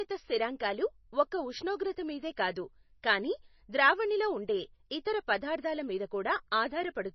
స్థిరాంకాలు ఒక్క ఉష్ణోగ్రత మీదే కాదు కానీ ద్రావణిలో ఉండే ఇతర పదార్థాల మీద కూడా ఆధారపడుతుంది.